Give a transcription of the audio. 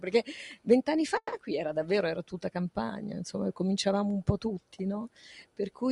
perché vent'anni fa qui era davvero, era tutta campagna, insomma cominciavamo un po' tutti, no? per